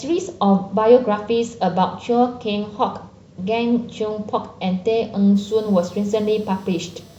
series of biographies about Chia Keng Hock Gan Thiam Poke and Tay Eng Soon was recently published